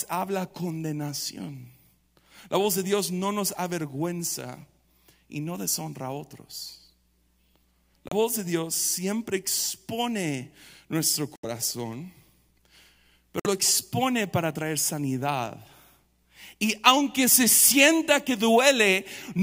habla condenación. La voz de Dios no nos avergüenza y no deshonra a otros. La voz de Dios siempre expone nuestro corazón, pero lo expone para traer sanidad. Y aunque se sienta que duele,